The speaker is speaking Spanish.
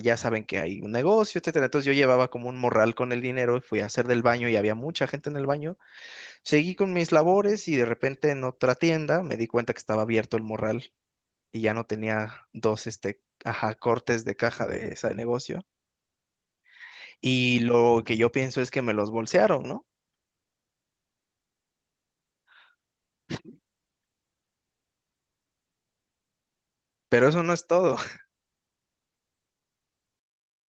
ya saben que hay un negocio, etcétera. Entonces yo llevaba como un morral con el dinero y fui a hacer del baño y había mucha gente en el baño. Seguí con mis labores y de repente en otra tienda me di cuenta que estaba abierto el morral y ya no tenía dos, este, ajá, cortes de caja de ese negocio. Y lo que yo pienso es que me los bolsearon, ¿no? Pero eso no es todo.